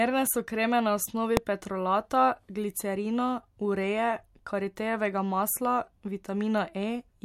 so kreme na osnovi petrolata, glicerina, uree, karitejevega masla, vitamina E,